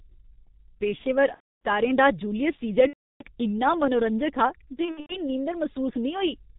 पेशेवर अदाकारें दा जूलियस सीजर नाटक इन्ना मनोरंजक हा जे मिगी नींदर मसूस निं होई।